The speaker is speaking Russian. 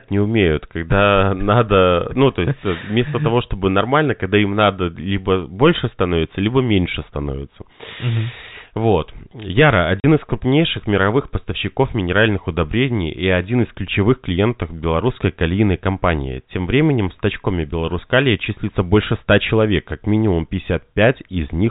не умеют, когда надо... Ну, то есть э, вместо того, чтобы нормально, когда им надо, либо больше становится, либо меньше становится. Вот. Яра – один из крупнейших мировых поставщиков минеральных удобрений и один из ключевых клиентов белорусской калийной компании. Тем временем с точками Белорускалия числится больше 100 человек, как минимум 55 из них